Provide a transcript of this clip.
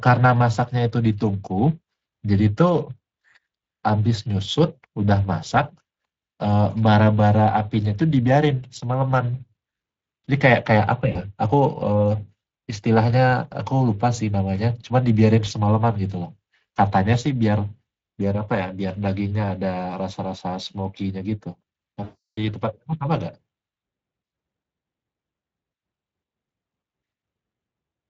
karena masaknya itu ditungku jadi tuh abis nyusut udah masak eh, bara-bara apinya tuh dibiarin semalaman jadi kayak kayak apa Aku eh, istilahnya aku lupa sih namanya. Cuman dibiarin semalaman gitu loh. Katanya sih biar biar apa ya? Biar dagingnya ada rasa-rasa smoky-nya gitu. Nah tempat kamu sama gak?